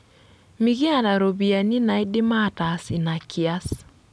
Mikiata ropiyiani naidim aataas ina kias.